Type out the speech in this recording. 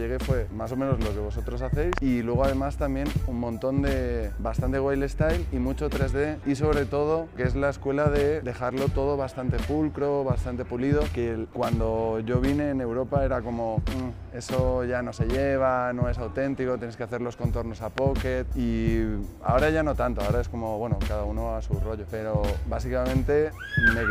llegué fue más o menos lo que vosotros hacéis y luego además también un montón de bastante wild style y mucho 3D y sobre todo que es la escuela de dejarlo todo bastante pulcro, bastante pulido, que cuando yo vine en Europa era como mm, eso ya no se lleva, no es auténtico, tienes que hacer los contornos a pocket y ahora ya no tanto, ahora es como bueno, cada uno a su rollo, pero básicamente me